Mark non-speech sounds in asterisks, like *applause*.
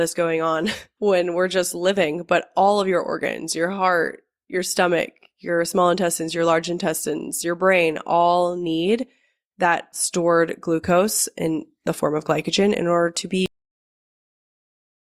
this going on *laughs* when we're just living, but all of your organs, your heart, your stomach, your small intestines, your large intestines, your brain all need that stored glucose in the form of glycogen in order to be all